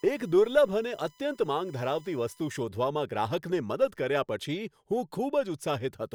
એક દુર્લભ અને અત્યંત માંગ ધરાવતી વસ્તુ શોધવામાં ગ્રાહકને મદદ કર્યા પછી, હું ખૂબ જ ઉત્સાહિત હતો.